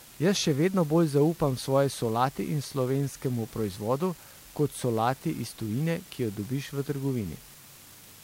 Jaz še vedno bolj zaupam svoji solati in slovenskemu proizvodu, kot solati iz tujine, ki jo dobiš v trgovini!